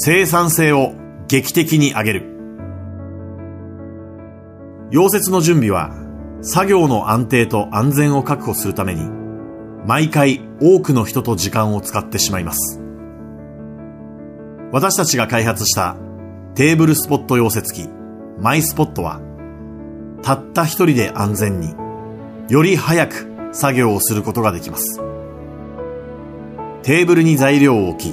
生産性を劇的に上げる。溶接の準備は、作業の安定と安全を確保するために、毎回多くの人と時間を使ってしまいます。私たちが開発したテーブルスポット溶接機、マイスポットは、たった一人で安全に、より早く作業をすることができます。テーブルに材料を置